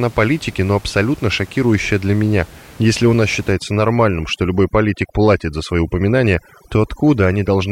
политики, но абсолютно шокирующая для меня. Если у нас считается нормальным, что любой политик платит за свои упоминания, то откуда они должны